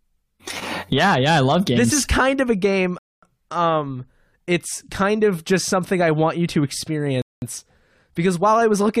Yeah, yeah, I love games. This is kind of a game. Um, it's kind of just something I want you to experience, because while I was